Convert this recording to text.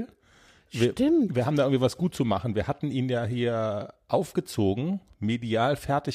wir, Stimmt. Wir haben da irgendwie was gut zu machen. Wir hatten ihn ja hier aufgezogen, medial fertig